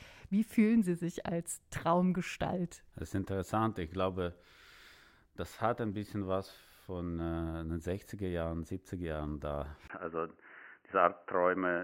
Wie fühlen Sie sich als Traumgestalt? Das ist interessant. Ich glaube, das hat ein bisschen was von äh, den 60er Jahren, 70er Jahren da. Also diese Art Träume,